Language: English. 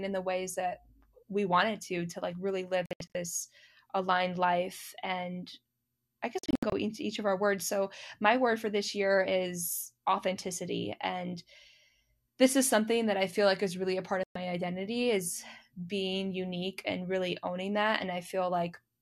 in the ways that we wanted to to like really live into this aligned life and I guess we can go into each of our words. So, my word for this year is authenticity. And this is something that I feel like is really a part of my identity is being unique and really owning that. And I feel like